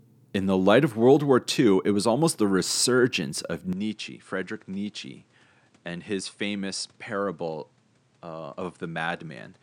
in the light of World War II, it was almost the resurgence of Nietzsche, Friedrich Nietzsche, and his famous parable uh, of the madman